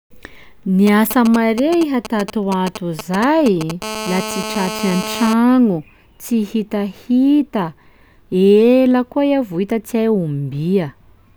"Niasa mare iha tatoato zay, la tsy tratry an-tragno, tsy hitahita, ela koa iha vao hita tsy hay ombia?"